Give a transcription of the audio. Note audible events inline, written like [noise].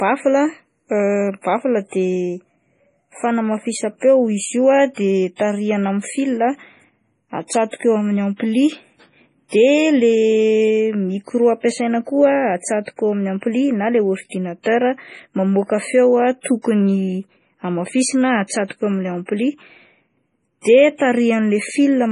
bafla [hesitation] bafla dia fanamafisam-peo izy io ah de tarihina amin'ny fil ah, atsatoka eo amin'ny ampli de le mikrô ampiasaina koa atsatoka eo amin'ny ampli na ilay ordinatera mamoaka feo ah tokony hamafisana atsatoka eo amin'ny ampli, de tarihan'ilay fil